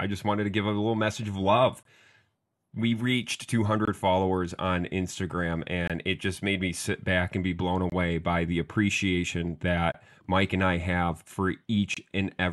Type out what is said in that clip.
I just wanted to give a little message of love. We reached 200 followers on Instagram, and it just made me sit back and be blown away by the appreciation that Mike and I have for each and